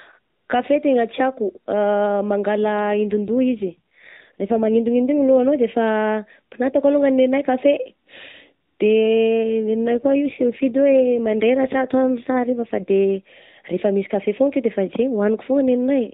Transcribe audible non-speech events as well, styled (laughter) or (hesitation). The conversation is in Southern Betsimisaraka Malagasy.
Kafe tegna tiako (hesitation) mangala haindon-doha izy, rehefa manaindohaindo igny ny lohananao de efa piniatako longany nenahy kafe, de nenahy koa io sy mifidy hoe mandraigna sa atoandro sa hariva fa de rehefa misy kafe foagna akeo de zegny de efa hogniko foana nenahy.